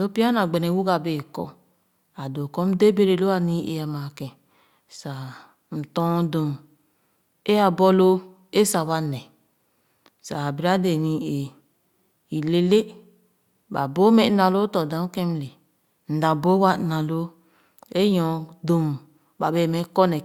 loo pya na gbene wuga bee kɔ a doo kɔ m dē bere loo alii eeh a ma ke’n saa m tɔn dum ē a borloo ē sa wa ne sa bira dee ni-ee ilele ba boo mɛ ina loo tɔ̄ dam ken mle m daa boo wa ina loo ee nyor dum ba wɛɛ mɛ kɔne